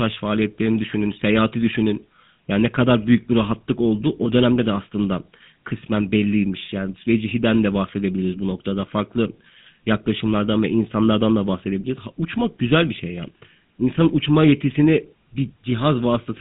faaliyetlerini düşünün, seyahati düşünün. Ya ne kadar büyük bir rahatlık oldu o dönemde de aslında kısmen belliymiş. Yani vecihiden de bahsedebiliriz bu noktada. Farklı yaklaşımlardan ve insanlardan da bahsedebiliriz. uçmak güzel bir şey yani. İnsanın uçma yetisini bir cihaz vasıtasıyla